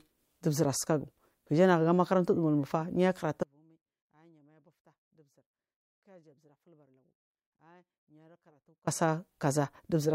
du zir asikagu kija nagaga makaranta udumulmufa yakaratu kasa kaza du zir